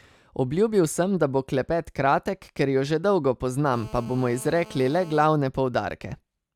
Obljubil sem, da bo klepet kratek, ker ju že dolgo poznam, pa bomo izrekli le glavne poudarke.